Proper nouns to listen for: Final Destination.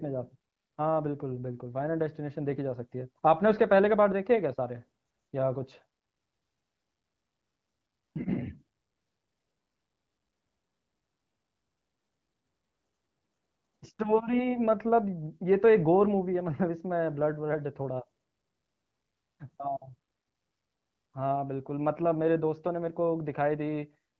जा सकते हाँ बिल्कुल बिल्कुल फाइनल डेस्टिनेशन देखी जा सकती है आपने उसके पहले के पार्ट देखे हैं क्या सारे या कुछ स्टोरी मतलब ये तो एक गोर मूवी है मतलब इसमें ब्लड ब्लड थोड़ा हाँ हाँ बिल्कुल मतलब मेरे दोस्तों ने मेरे को दिखाई थी